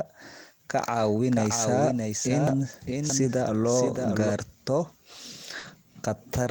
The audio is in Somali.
ka caawisaa in ay bartaan sida loo garto khataraha